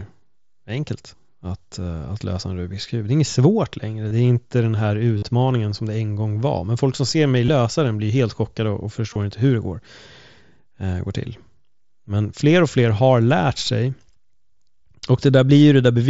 enkelt att, eh, att lösa en Rubiks kub. Det är inget svårt längre. Det är inte den här utmaningen som det en gång var. Men folk som ser mig lösa den blir helt chockade och förstår inte hur det går, eh, går till. Men fler och fler har lärt sig. Och det där blir ju det där